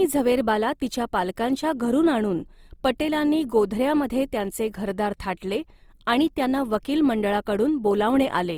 झवेरबाला तिच्या पालकांच्या घरून आणून, पटेलांनी गोधऱ्यामध्ये त्यांचे घरदार थाटले आणि त्यांना वकील मंडळाकडून बोलावणे आले.